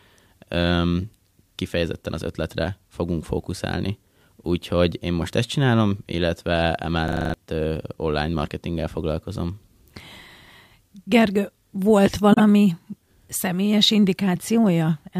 kifejezetten az ötletre fogunk fókuszálni. Úgyhogy én most ezt csinálom, illetve emellett online marketinggel foglalkozom. Gergő, volt valami személyes indikációja